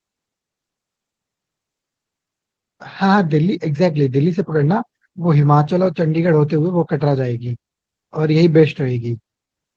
हाँ हाँ, Delhi exactly exactly, Delhi से पकड़ना वो हिमाचल और चंडीगढ़ होते हुए वो कटरा जाएगी और यही बेस्ट रहेगी